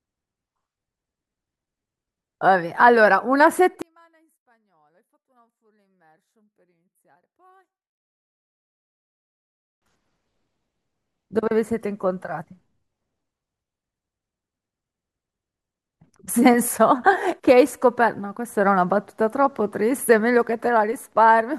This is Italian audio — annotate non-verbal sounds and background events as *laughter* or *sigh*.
Vabbè, Allora, una settimana in spagnolo, hai fatto una full immersion per iniziare. Poi, dove vi siete incontrati? Nel senso *laughs* che hai scoperto, ma questa era una battuta troppo triste, è meglio che te la risparmio,